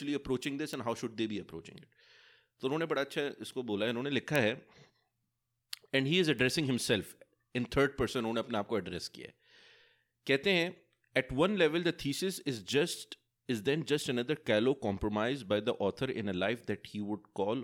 actually approaching this and how should they be approaching it तो उन्होंने बड़ा अच्छा इसको बोला है उन्होंने लिखा है and he is addressing himself in third person उन्होंने अपने आप को एड्रेस किया है कहते हैं At one level, the thesis is just is then just another callow compromise by the author in a life that he would call